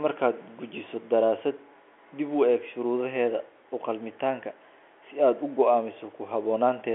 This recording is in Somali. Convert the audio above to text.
markaad gujiso daraasad, dib u eeg shuruudaheeda u-qalmitaanka si aad u go'aamiso ku haboonaanteeda.